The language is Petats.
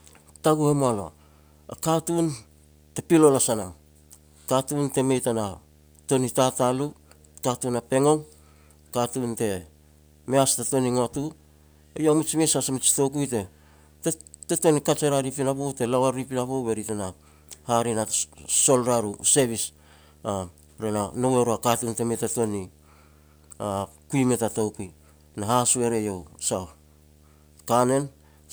taguh e mua lo a katun te pilolas a nam, katun te mei tana, tuan ni tatal u, katun a pegon, katun te mei has ta tuan ni ngot u. Eiau has a mij mes a mij toukui te-te-te tuan ni kaj e ria ri pinapo te la wa riri pinapo be ri te na, hare na, sol ria ru service, aah. Re na no e ru a katun te mei ta tuan ni kui mea ta toukui, na haso e re eiau sah, kanen,